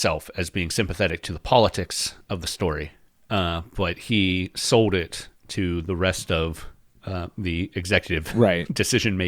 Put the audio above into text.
himself as being sympathetic to the politics of the story, uh, but he sold it to the rest of uh, the executive right. decision